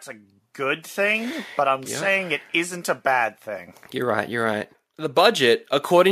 a good thing, but I'm saying it isn't a bad thing. You're right, you're right. The budget, according